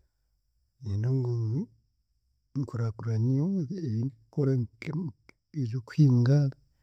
niinyenda ngu nkuraakuranye ebindikukora nke- nke- eby'okuhinga